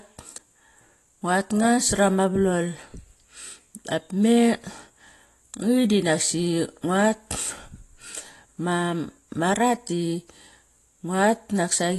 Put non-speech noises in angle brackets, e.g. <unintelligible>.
nguat nga sarama valol. Dap me <unintelligible> dinak si nguat. Ma rat di nguat nak